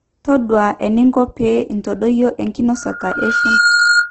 taduaa eninko pee intadoyio enkinosata eshumbi